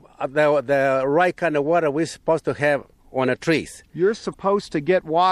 uh, the the right kind of water we're supposed to have on the trees. You're supposed to get water